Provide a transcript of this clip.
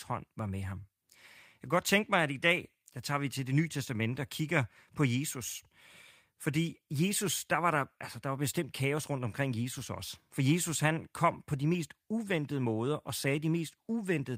hånd var med ham. Jeg kan godt tænke mig, at i dag, der tager vi til det nye testament og kigger på Jesus. Fordi Jesus, der var der, altså, der var bestemt kaos rundt omkring Jesus også. For Jesus, han kom på de mest uventede måder og sagde de mest uventede